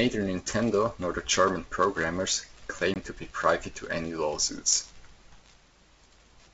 Neither Nintendo, nor the German programmers claim to be privy to any lawsuits.